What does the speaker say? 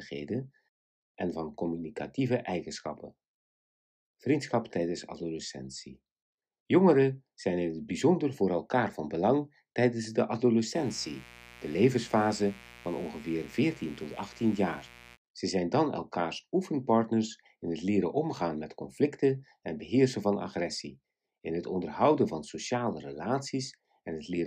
vaardigheden en van communicatieve eigenschappen. Vriendschap tijdens adolescentie. Jongeren zijn in het bijzonder voor elkaar van belang tijdens de adolescentie, de levensfase van ongeveer 14 tot 18 jaar. Ze zijn dan elkaars oefenpartners in het leren omgaan met conflicten en beheersen van agressie, in het onderhouden van sociale relaties en het leren